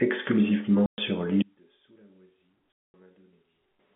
exclusivement sur l'île de Sulawesi en Indonésie.